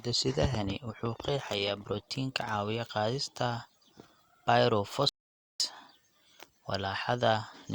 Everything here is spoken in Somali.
Hidde-sidahani waxa uu qeexayaa borotiin ka caawiya qaadista pyrophosphate (walaxda